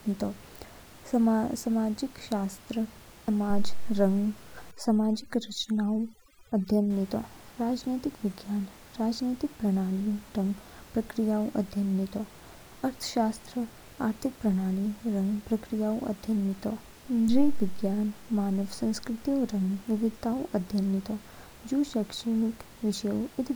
नितो। समाजशास्त्र समाज रंग सामाजिक संरचनाऊ अध्ययन नितो। राजनीति विज्ञान राजनीतिक प्रणालिऊ रंग प्रक्रियाऊअध्ययन नितो। अर्थशास्त्र आर्थिक प्रणालिऊ रंग प्रक्रियाऊ अध्ययन नितो। नृविज्ञान मानव संस्कृतिऊ रंग विविधताऊ अध्ययन नितो। जू शैक्षणिक विषयों इद